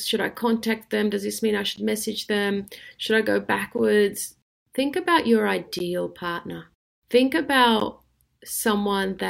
Should I contact them? Does this mean I should message them? Should I go backwards? Think about your ideal partner. Think about someone